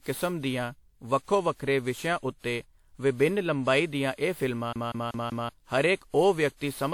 ਕਿਸਮ ਦੀਆਂ ਵੱਖੋ ਵੱਖਰੇ ਵਿਸ਼ਆਂ ਉੱਤੇ ਵਿਭਿੰਨ ਲੰਬਾਈ ਦੀਆਂ ਇਹ ਫ਼ਿਲਮਾਂ ਹਰੇਕ ਉਹ ਵਿਅਕਤੀ ਸਮਝ